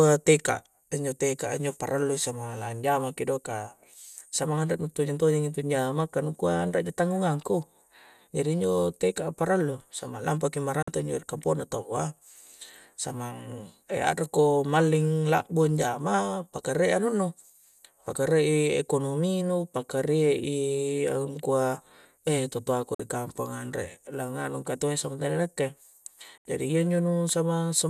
teka', injo' teka'a injo' parallu' samalang' anjama' ki do, kah samanga' re' tojeng-tojeng intu' jama' kah nu kua' re' ji tangungan'ku jadi injo' teka' a parallu, samang lampa' ki marantau' injo' kampongna tawwa samang andre' ko malling' la'bu jamang pakare' anunnu', pakare'i ekonomi nu, pakarie'i angkua' totoaku ri kampongan anre' lang'nganu kah tuo'i nakke', jadi injo' nu' samang-samangku